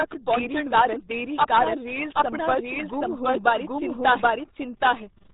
ਤੱਕ ਪਹੁੰਚਣ ਵਿੱਚ ਦੇਰੀ ਕਾਰਨ ਆਪਣਾ ਰੇਲ ਸੰਪਰਕ ਗੁੰਮ ਹੋਣ ਬਾਰੇ ਚਿੰਤਾ ਹੈ।